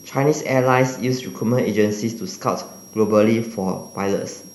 Chinese Airlines use recruitment agencies to scout globally for pilots